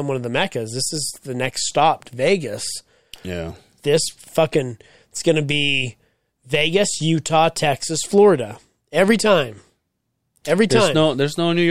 one of the meccas. This is the next stop to Vegas. Yeah. This fucking it's going to be Vegas, Utah, Texas, Florida every time. Every time. There's no there's no New